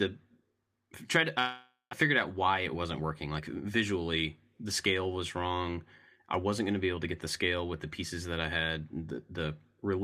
tried to, I, figured out why it wasn't working. Like visually, the scale was wrong. I wasn't going to be able to get the scale with the pieces that I had, the, the